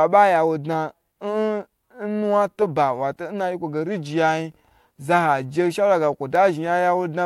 yiba ya wo dna nna nuwa to ba wato nna yi ko ge lijiya yin, za ho waje shawura ga ge kw ta zhin ya yawo dna